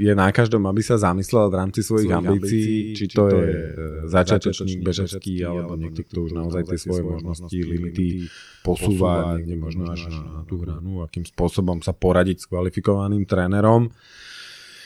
je na každom, aby sa zamyslel v rámci svojich ambícií, či to je uh, začiatočník bežecký, alebo niekto, kto už naozaj tie svoje možnosti, limity posúva niekde možno až na, na tú hranu, akým spôsobom sa poradiť s kvalifikovaným trénerom.